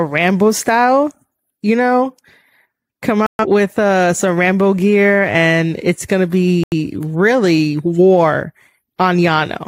Rambo style, you know? come out with uh, some Rambo gear, and it's gonna be really war on Yano.